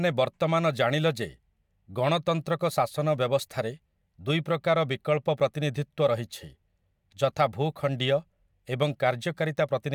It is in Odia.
ବର୍ତ୍ତମାନ ଜାଣିଲ ଯେ, ଗଣତନ୍ତ୍ରକ ଶାସନ ବ୍ୟବସ୍ଥାରେ ଦୁଇ ପ୍ରକାର ବିକଳ୍ପ ପ୍ରତିନିଧିତ୍ୱ ରହିଛି ଯଥା ଭୂଖଣ୍ଡୀୟ ଏବଂ କାର୍ଯ୍ୟକାରୀତା